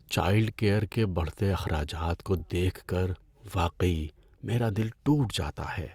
Child care کے بڑھتے اخراجات کو دیکھ کر واقعی میرا دل ٹوٹ جاتا ہے۔